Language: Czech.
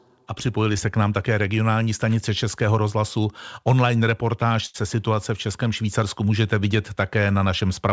a připojili se k nám také regionální stanice Českého rozhlasu. Online reportáž se situace v Českém Švýcarsku můžete vidět také na našem